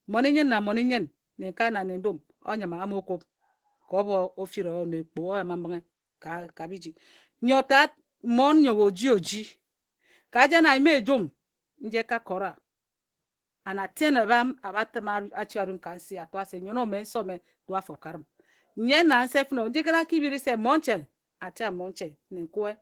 mone nyen na mmone nyen, nne-nkae na nne nnum onyima amo kub ka oba ofireyo na egbu oyama mbinghe ka biji. Nyor tad mmon nob oji oji ka jen ayim ejum nji eka kord a and atem eba m aba tib achi arong ka nsi ato a se nyen ome, nse ome dui afor karim. Nyen na nse fene ku aki biri se monche ata monche nne nkwe